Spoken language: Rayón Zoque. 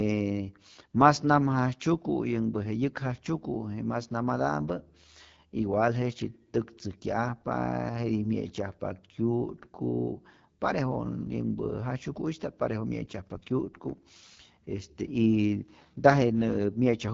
j mas namjajtzyuku yänhpä je yäk jajtzyuku' je mas namata'mpä igual jejtzye täk tzäjkyajp, jetij mye'tzyajpa kyu'tku, parejo yanhpä jajtzyuku'ista'p parejo mye'tzyajpa kyu'tku, este yyy ntaje nä mye'tzyajupä